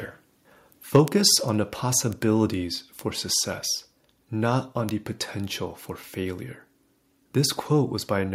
Focus on the possibilities for success, not on the potential for failure. This quote was by